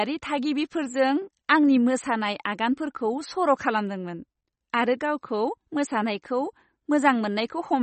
थागिबिफोरजों आंनि मोसानाय आगानफोरखौ सर' खालामदोंमोन आरो गावखौ मोसानायखौ मोजां मोन्नायखौ